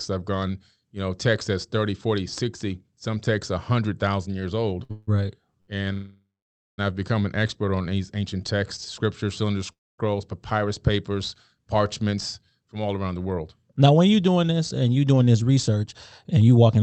I've gone, you know, texts that's 30, 40, 60, some texts 100,000 years old. Right. And I've become an expert on these ancient texts, scripture, cylinder scrolls, papyrus papers, parchments from all around the world. Now, when you doing this and you doing this research and you walking